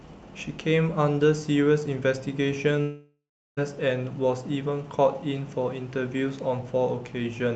she came under serious investigation incest and was even called in for interviews on four occasions